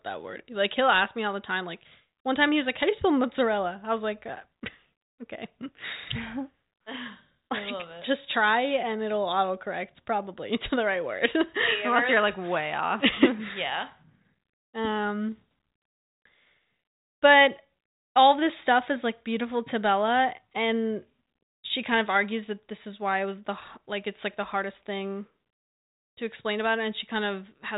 that word." Like he'll ask me all the time. Like one time, he was like, "How do you spell mozzarella?" I was like, uh, "Okay." Like, just try and it'll autocorrect probably to the right word. Unless you're like way off. yeah. Um but all this stuff is like beautiful to Bella and she kind of argues that this is why it was the like it's like the hardest thing to explain about it and she kind of has